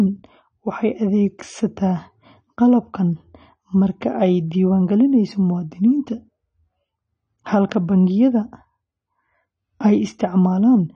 waxay adeegsataa qalabkan marka ay diiwaan gelinayso muwaadiniinta, halka bangiyo sida ay isticmaalaan